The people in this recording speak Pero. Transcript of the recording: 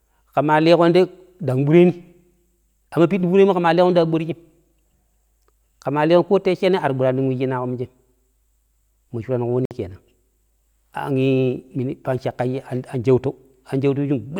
ƙema liiƙon ta yei ndang ɓurenii, amma piɗɗi furommo ƙema liƙon tei a ɓurchim ƙema liƙo ko shenee a ta ɓuraninog weƙo shinƙa liƙon minchem an shautau an shautau shin